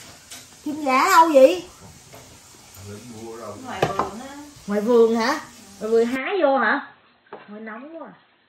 chân gà đâu vậy ngoài vườn á ngoài vườn hả rồi vừa hái vô hả hơi nóng quá à.